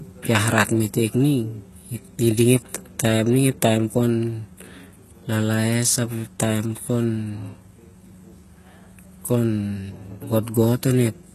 Ep iahrat metek ning, iding ep taem khon lalaes ap khon gotgot onep